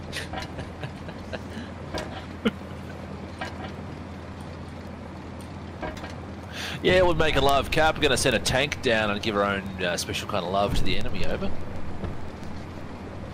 yeah, we'll make a love. Cap, we're going to send a tank down and give our own uh, special kind of love to the enemy. Over.